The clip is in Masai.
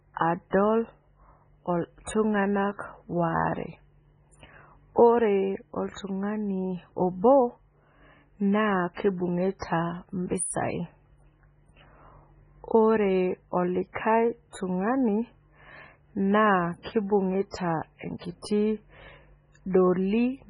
adol iltung'ana waare. Ore oltung'ani obo na kibung'ita impesai ore olikae tung'ani naa kibung'ita inkiti dolly